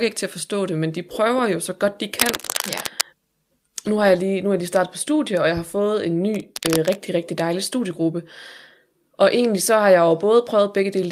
ikke til at forstå det, men de prøver jo så godt de kan. Ja. Nu har jeg lige, nu er de startet på studie, og jeg har fået en ny, øh, rigtig, rigtig dejlig studiegruppe. Og egentlig så har jeg jo både prøvet begge dele